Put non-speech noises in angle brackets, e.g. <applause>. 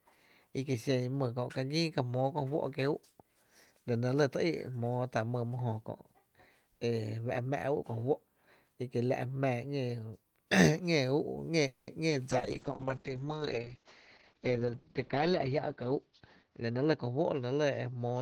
i kie’ xen mý kö’ ka gín ka jmóo ko juó’ kié’ ú’ la nɇ lɇ tý í’ e jmóo tá’ my my jö kö’ e fa’ jmá’ ú’ ko juó’, e kie la’ jmⱥⱥ ‘ñee <hesitation> ñée dsa i kö’ ma re ti jmýy e ti kán la’ jia’ ka ú’ la nɇ lɇ e jmóo